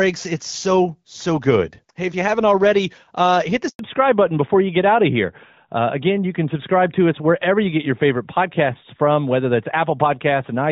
Breaks. It's so, so good. Hey, if you haven't already, uh, hit the subscribe button before you get out of here. Uh, again, you can subscribe to us wherever you get your favorite podcasts from, whether that's Apple Podcasts and